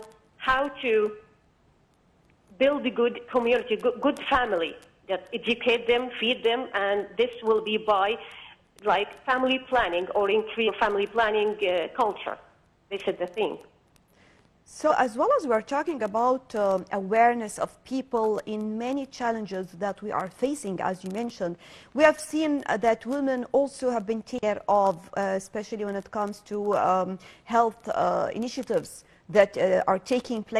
how to build a good community, good family that educate them, feed them, and this will be by like family planning or increase family planning uh, culture. This is the thing. So as well as we're talking about uh, awareness of people in many challenges that we are facing, as you mentioned, we have seen uh, that women also have been taken care of, uh, especially when it comes to um, health uh, initiatives that uh, are taking